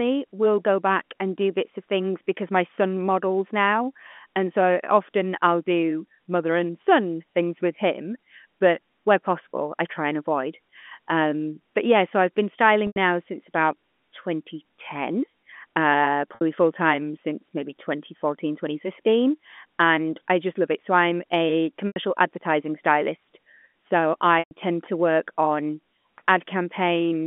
will go back and do bits of things because my son models now. And so often I'll do mother and son things with him, but where possible, I try and avoid. Um, but yeah, so I've been styling now since about 2010. Uh, probably full time since maybe 2014, 2015. And I just love it. So I'm a commercial advertising stylist. So I tend to work on ad campaigns,